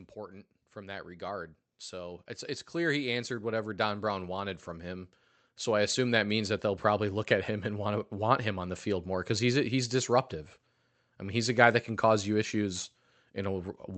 important from that regard. So it's it's clear he answered whatever Don Brown wanted from him. So I assume that means that they'll probably look at him and want to want him on the field more because he's he's disruptive. I mean, he's a guy that can cause you issues in a